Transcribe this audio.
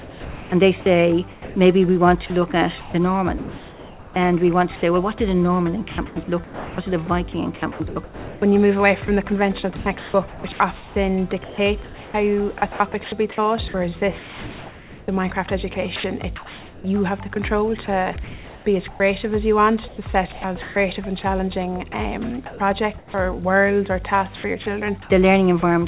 and they say, maybe we want to look at the Normans and we want to say, well, what did a Norman encampment look like? What did a Viking encampment look like? When you move away from the convention of the textbook, which often dictates how a topic should be taught, or is this the Minecraft education, it's, you have the control to be as creative as you want, to set as creative and challenging um, projects or worlds or tasks for your children. The learning environment